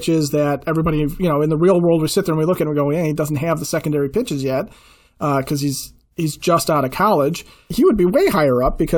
pitches that everybody, you know, in the real world, we sit there and we look at him and go, yeah, he doesn't have the secondary pitches yet because uh, he's he's just out of college. He would be way higher up because